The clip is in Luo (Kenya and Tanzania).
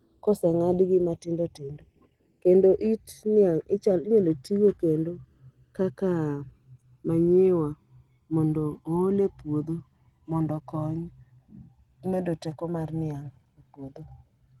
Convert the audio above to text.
koseng'adgi matindo tindo, kendo it niang' ichal inyalo togo kendo kaka manyiwa. Mondo ool e puodho mondo kony medo teko mar niang' e puodho.